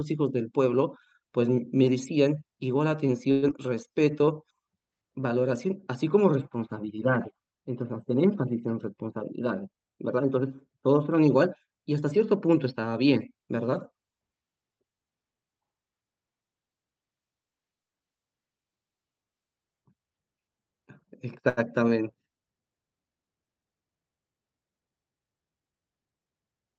los hijos del pueblo, pues merecían igual atención, respeto Valoración, así como responsabilidades. Entonces, hacen énfasis en responsabilidades, ¿verdad? Entonces, todos fueron igual y hasta cierto punto estaba bien, ¿verdad? Exactamente.